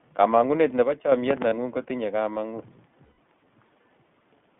kamangunet nebo chamiet nengug kotinye kamangut